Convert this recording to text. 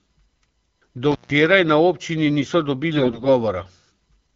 Do včeraj na občini niso dobili odgovora.